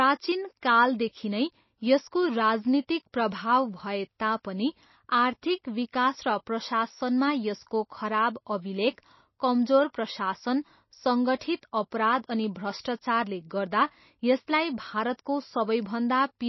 प्राचीन कालदेखि नै यसको राजनीतिक प्रभाव भए तापनि आर्थिक विकास र प्रशासनमा यसको खराब अभिलेख, कमजोर प्रशासन, सङ्गठित अपराध अनि भ्रष्टाचारले गर्दा यसलाई भारतको सबैभन्दा